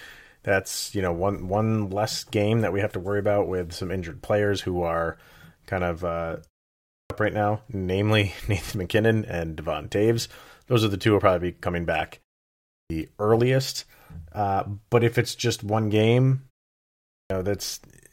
That's you know one one less game that we have to worry about with some injured players who are kind of uh, up right now, namely Nathan MacKinnon and Devon Toews. Those are the two probably be coming back the earliest. Uh, but if it's just one game, know that's